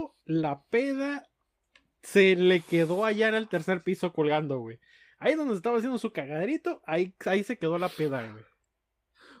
la peda, se le quedó allá en el tercer piso colgando, güey. Ahí donde estaba haciendo su cagaderito, ahí, ahí se quedó la peda, güey